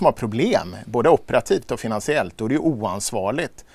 som har problem, både operativt och finansiellt, då är det oansvarigt